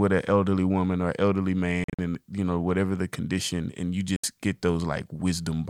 with an elderly woman or elderly man and you know whatever the condition and you just get those like wisdom